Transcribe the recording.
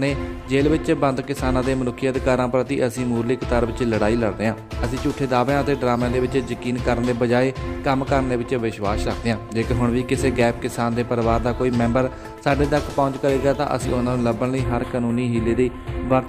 ਸਣੇ ਜੇਲ੍ਹ ਵਿੱਚ ਬੰਦ ਕਿਸਾਨਾਂ ਦੇ ਮਨੁੱਖੀ ਅਧਿਕਾਰਾਂ ਪ੍ਰਤੀ ਅਸੀਂ ਮੂਰਲੀ ਕਤਾਰ ਵਿੱਚ ਲੜਾਈ ਲੜਦੇ ਹਾਂ ਅਸੀਂ ਝੂਠੇ ਦਾਅਵਿਆਂ ਅਤੇ ਡਰਾਮਿਆਂ ਦੇ ਵਿੱਚ ਯਕੀਨ ਕਰਨ ਦੇ ਬਜਾਏ ਕੰਮ ਕਰਨ ਦੇ ਵਿੱਚ ਵਿਸ਼ਵਾਸ ਰੱਖਦੇ ਹਾਂ ਜੇਕਰ ਹੁਣ ਵੀ ਕਿਸੇ ਗੈਪ ਕਿਸਾਨ ਦੇ ਪਰਿਵਾਰ ਦਾ ਕੋਈ ਮੈਂਬਰ ਸਾਡੇ ਤੱਕ ਪਹੁੰਚ ਕਰੇਗਾ ਤਾਂ ਅਸੀਂ ਉਹਨਾਂ ਨੂੰ ਲੱਭਣ ਲਈ ਹਰ ਕਾਨੂੰਨੀ ਹੀਲੇ ਦੀ ਵਰਤੋਂ